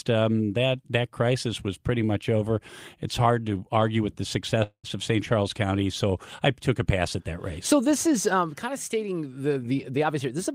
um, that that crisis was pretty much over. It's hard to argue with the success of St. Charles County, so I took a pass at that race. So this is um, kind of stating the, the the obvious here. This is a